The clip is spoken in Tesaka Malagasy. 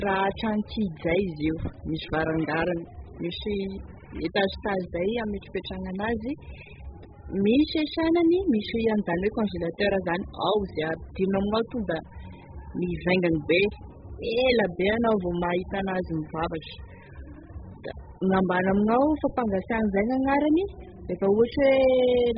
akoraha tragno kidy zay izy io misy varangaragny, misy étagetage zay ametrapetrahagny an'azy da misy e sagnany misy anzany hoe congélateur zany, ao ze ampidirinao ao amignao da mivaingagny be ela be anao vo mahita an'azy mivavatry, da gn'ambany amignao fampangasiahagny zay gn'agnarany, refa ohatry hoe